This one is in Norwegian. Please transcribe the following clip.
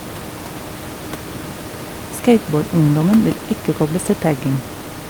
Skateboard-ungdommen vil ikke kobles til tagging.